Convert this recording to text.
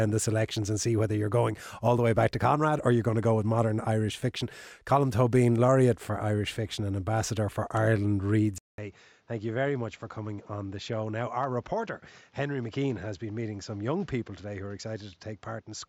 the selections and see whether you're going all the way back to Conrad or you're going to go with modern Irish fiction. Colm Tóibín, laureate for Irish fiction and ambassador for Ireland Reads Day. Thank you very much for coming on the show. Now, our reporter Henry McKean has been meeting some young people today who are excited to take part in